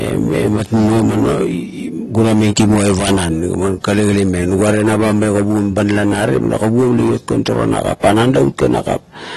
bat man mumio gura meng tiro ai panan man kalekale meng, nuga tenaba me kuguam ba nala narim la kuguom kan urie toroan nakap, panan la ut kan nakap.